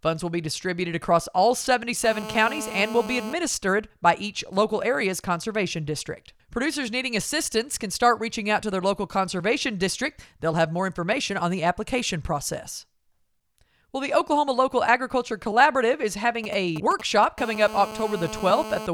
Funds will be distributed across all 77 counties and will be administered by each local area's conservation district. Producers needing assistance can start reaching out to their local conservation district. They'll have more information on the application process. Well, the Oklahoma Local Agriculture Collaborative is having a workshop coming up October the 12th at the